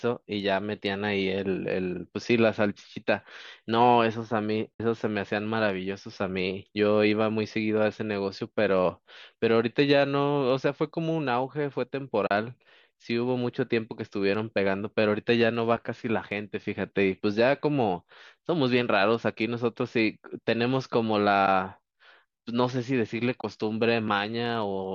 y ya metían ahí el, el, pues sí, la salchichita. No, esos a mí, esos se me hacían maravillosos a mí. Yo iba muy seguido a ese negocio, pero, pero ahorita ya no, o sea, fue como un auge, fue temporal sí hubo mucho tiempo que estuvieron pegando, pero ahorita ya no va casi la gente, fíjate, y pues ya como somos bien raros aquí nosotros sí tenemos como la, no sé si decirle costumbre, maña o